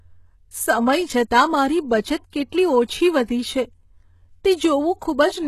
સમય જતાં મારી બચત કેટલી ઓછી વધી છે તે જોવું ખૂબ જ